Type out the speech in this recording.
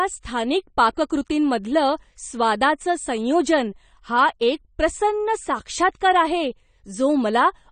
स्थानिक पाककृतींमधलं स्वादाचं संयोजन हा एक प्रसन्न साक्षात्कार आहे, जो मला